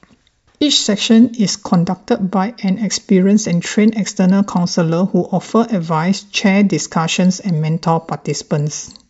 each session is conducted by an experienced and trained external counsellor who offers advice chairs discussions and mentors participants